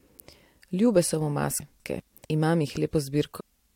Ljube so mu maske: 'Imam jih lepo zbirko.